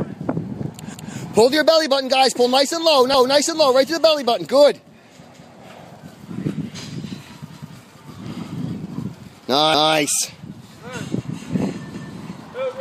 Pull to your belly button, guys. Pull nice and low, nice and low, right to the belly button. Good. Nice.